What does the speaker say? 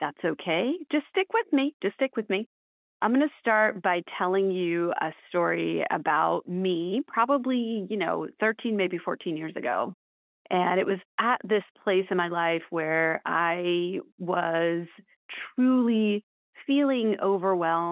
that's okay. Just stick with me. Just stick with me. I'm going to start by telling you a story about me, probably, you know, 13, maybe 14 years ago. And it was at this place in my life where I was truly feeling overwhelmed